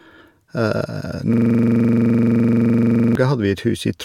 nu Norge, hadde vi et hus i